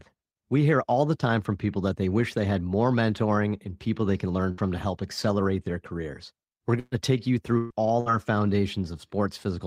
We hear all the time from people that they wish they had more mentoring and people they can learn from to help accelerate their careers. We're going to take you through all our foundations of sports physical